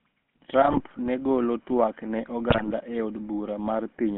Trump ne golo tuak ne oganda e od bura mar pinyno.